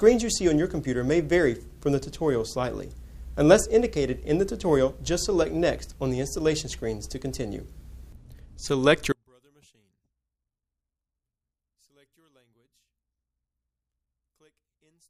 screens you see on your computer may vary from the tutorial slightly. Unless indicated in the tutorial, just select Next on the installation screens to continue. Select your Brother machine. Select your language click Install